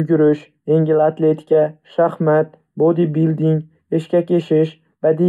yugurish, yengil atletika, shaxmat, bodibilding, eshkak eshish, badiiy